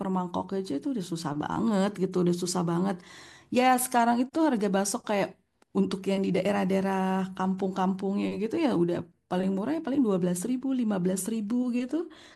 per mangkok aja itu udah susah banget gitu, udah susah banget. Ya, sekarang itu harga bakso kayak untuk yang di daerah-daerah kampung-kampungnya gitu ya udah paling murah ya paling dua belas ribu lima belas ribu gitu.